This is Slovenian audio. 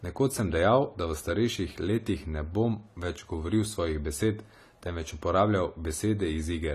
Nekoč sem dejal, da v starejših letih ne bom več govoril svojih besed, temveč uporabljal besede iz iger.